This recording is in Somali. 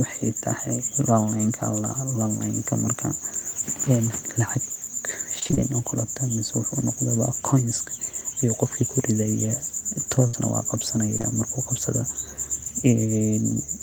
waxa waye lalin aya ladaha oo lalenka shin mise lacgta koniska aya qofka kuridaya marku kurido toos ayu uqabsanaya oo